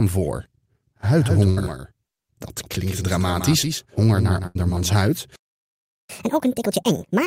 voor: huidhonger. Dat klinkt dramatisch, honger naar andermans huid en ook een tikkeltje eng, maar het